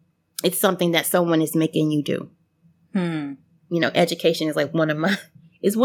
it's something that someone is making you do. Hmm. You know, education is like one of my, is one